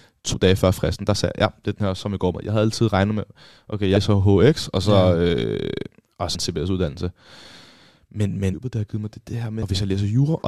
to dage før fristen. Der sagde jeg, ja, det er den her, som jeg går med. Jeg havde altid regnet med, okay, jeg læser HX, og så, ja. øh, og så anden CBS-uddannelse. Men, men, forløbet, der har givet mig det, det her med, og hvis jeg læser jura, og